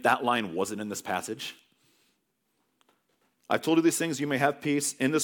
that line wasn't in this passage? I've told you these things, you may have peace. In this